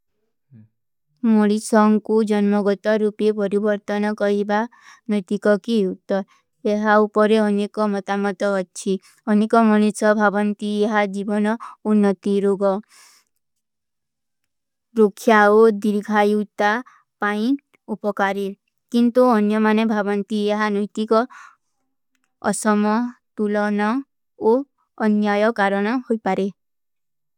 ମୋଲୀ ସଂକୂ ଜନ୍ମଗତରୂପେ ବରିଵର୍ତନ କହିବା ନୁଈତି କା କୀ ହୁତ୍ତର। ଯହା ଉପରେ ହନ୍ଯେ କା ମତା ମତା ହଚ୍ଛୀ। ହନ୍ଯେ କା ମନିଚ୍ଛା ଭାଵନ୍ତୀ ଯହା ଜୀଵନ ଓନ୍ନତୀ ରୋଗା। ରୋଖ୍ଯାଓ ଦିରିଖାଈ ଉତ୍ତା ପାଇଂଟ ଉପକାରେଲ। କିଂଟୋ ଅନ୍ଯମାନେ ଭାଵନ୍ତୀ ଯହା ନୁଈତି କା ଅସମା ତୁଲାନା ଓ ଅନ୍ଯାଯା କାରଣା ହୋଈ ପାରେ।